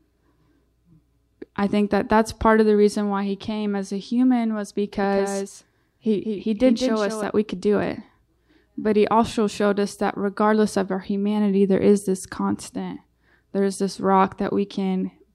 I think that that's part of the reason why he came as a human was because he he did show us that we could do it. But he also showed us that regardless of our humanity there is this constant. There is this rock that we can